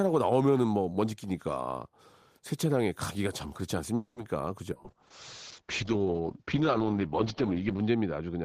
나오면은 뭐 먼지 끼니까 세차장에 가기가 참 그렇지 않습니까? 그죠? 비도 비는 안 오는데 먼지 때문에 이게 문제입니다. 아주 그냥